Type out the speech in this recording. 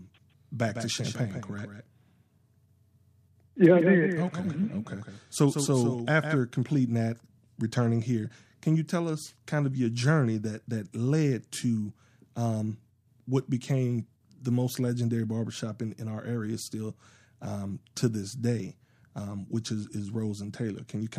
back to Champaign, correct? Yeah, I did. Okay, mm-hmm. okay. So, so after completing that, returning here, can you tell us kind of your journey that that led to um, what became the most legendary barbershop in, in our area still um, to this day, um, which is, is Rose and Taylor. Can you kind